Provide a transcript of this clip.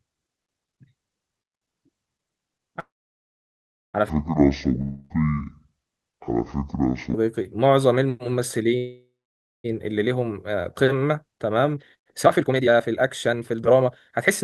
على فكرة يا صديقي على فكرة يا صديقي معظم الممثلين اللي لهم آه، قمة تمام سواء في الكوميديا في الأكشن في الدراما هتحس إن